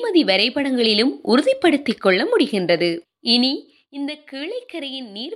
வரைபடங்களிலும் உறுதிப்படுத்திக் கொள்ள முடிகின்றது இனி இந்த கீழைக்கரையின்